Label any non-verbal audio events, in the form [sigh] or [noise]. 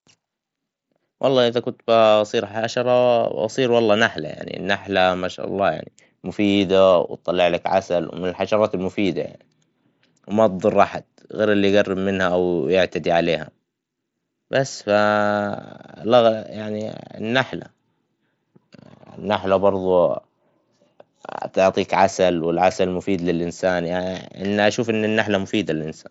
والله إذا كنت بصير حشرة, أصير والله نحلة يعني, النحلة ما شاء الله يعني, مفيدة وتطلعلك عسل, ومن الحشرات المفيدة يعني, وما تظر احد, غير إللي يقرب منها أو يعتدي عليها, بس ف [hesitation] لغل- يعني النحلة, النحلة برظه [hesitation] تعطيك عسل, والعسل مفيد للإنسان, يعني ان- أشوف إن النحلة مفيدة للإنسان.